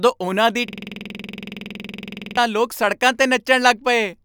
ਜਦੋਂ ਉਨ੍ਹਾਂ ਦੀ ਤਾਂ ਲੋਕ ਸੜਕਾਂ 'ਤੇ ਨੱਚਣ ਲੱਗ ਪਏ।